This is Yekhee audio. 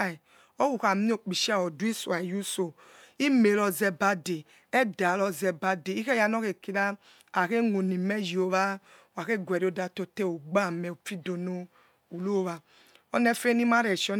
okuka mio pisia oduwisa yosu ime roze bade eda roze bade ikeyere nokira okhemunime yoi owo ukhakheguere odatote ugba ameh ufidono rowaa onefe nima reshie